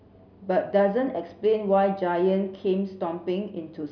but doesn't explain why Giant came stomping into